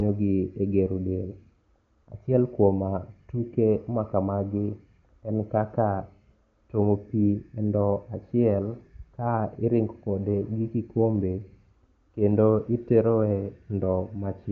e gero del. Achiel kuom tuke ma kamagi en kaka tuomo pi e ndowo achiel ka iringo kode gi kikombe kendo itero e ndowo machielo.